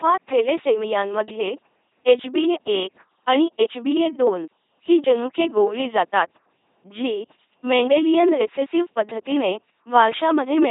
थॅलेसेमियांमध्ये एचबीएएक आणि एचबीएदोन ही जनुके गोवली जातात, जी मेंडेलियन रेसेसिव्ह पद्धतीने वारशामध्ये